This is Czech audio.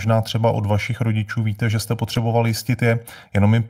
třeba od vašich rodičů víte, že jste potřebovali jistit je. Jenom mi